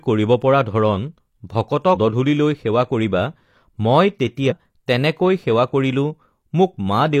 কৰিব পৰা ধৰণ ভকতক পদধূলি লৈ সেৱা কৰিবা মই তেতিয়া তেনেকৈ সেৱা কৰিলোঁ মোক মা